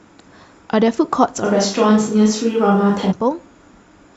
are there food courts or restaurants near Sree Ramar Temple